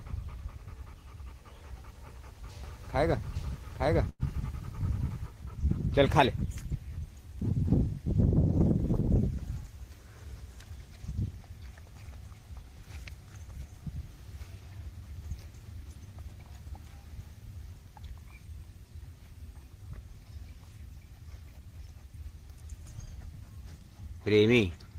खाएगा चल खा ले Прими.